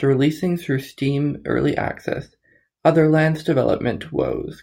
releasing through Steam Early Access, Otherland's development woes